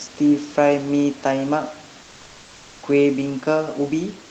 Stir Fry Mee Tai Mak Kuih Bingka Ubi